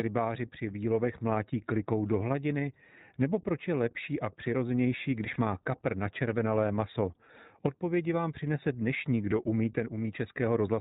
rybáři při výlovech mlátí klikou do hladiny? Nebo proč je lepší a přirozenější, když má kapr načervenalé maso? Odpovědi vám přinese dnešní, kdo umí ten umí Českého rozhlasu